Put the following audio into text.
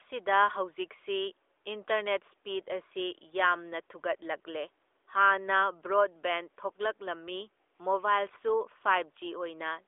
ꯑꯁꯤꯗ ꯍꯧꯖꯤꯛꯁꯤ internet speed ꯑꯁꯤ ꯌꯥꯝꯅ ꯊꯨꯒꯠꯂꯛꯂꯦ, ꯍꯥꯟꯅ ꯕ꯭ꯔꯣꯗꯕꯦꯟ ꯊꯣꯛꯂꯛꯂꯝꯃꯤ ,ꯃꯣꯕꯥꯏꯜꯁꯨ ꯐꯥꯏꯞ ꯖꯤ ꯑꯣꯏꯅ